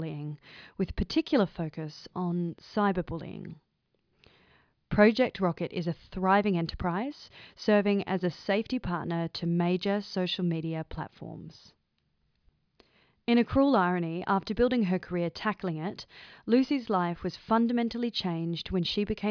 bullying, with particular focus on cyberbullying. Project Rocket is a thriving enterprise serving as a safety partner to major social media platforms. In a cruel irony, after building her career tackling it, Lucy's life was fundamentally changed when she became